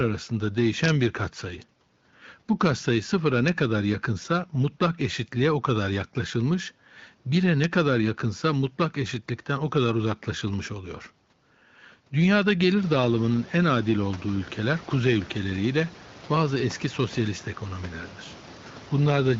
arasında değişen bir katsayı. Bu katsayı 0'a ne kadar yakınsa mutlak eşitliğe o kadar yaklaşılmış, 1'e ne kadar yakınsa mutlak eşitlikten o kadar uzaklaşılmış oluyor. Dünyada gelir dağılımının en adil olduğu ülkeler kuzey ülkeleriyle bazı eski sosyalist ekonomilerdir. Bunlarda